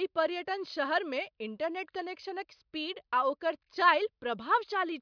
एहि पर्यटन शहरमे इंटरनेट कनेक्शनक स्पीड आ ओकर चालि प्रभावशाली